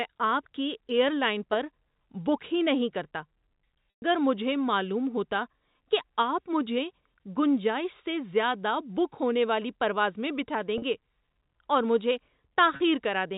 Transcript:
آپ کی airline پر بک ہی نہیں کرتا اگر مجھے معلوم ہوتا کہ آپ مجھے گنجائش سے زیادہ بک ہونے والی پرواز میں بٹھا دیں گے اور مجھے تاخیر کرا